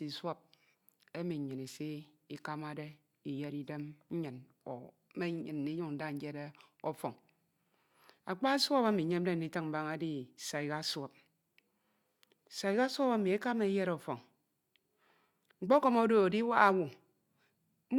suọp emi nyin isikamade iyere idem nyin ọ me nyin ndida nyed ọfọñ. Akpa suọp emi nyemde nditiñ edi saika suọp, saika suọp emi ekama eyed ọfọñ mkpọkọm oro ediwak owu mmo